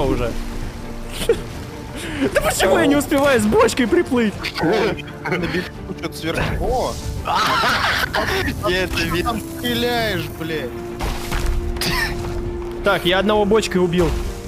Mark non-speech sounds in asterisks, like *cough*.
уже. *laughs* Да почему я не успеваю с бочкой приплыть? Что-то сверху. Я это видел. стреляешь, блядь. Так, я одного бочкой убил.